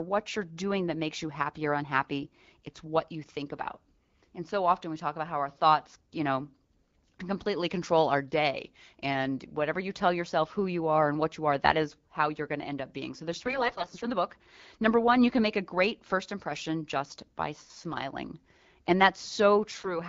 what you're doing that makes you happy or unhappy it's what you think about and so often we talk about how our thoughts you know completely control our day. And whatever you tell yourself who you are and what you are, that is how you're going to end up being. So there's three life lessons from the book. Number 1, you can make a great first impression just by smiling. And that's so true.